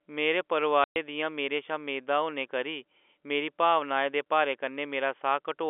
मेरे परोआरै दियां मेरे शा मेदां होने करी मेरी भावनाएं दे भारै कन्नै मेरा साह् घटोआ